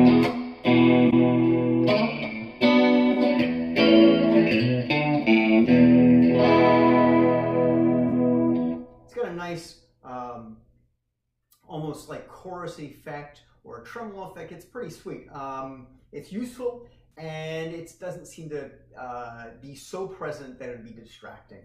almost like chorus effect or a tremolo effect. It's pretty sweet. Um, it's useful and it doesn't seem to uh, be so present that it would be distracting.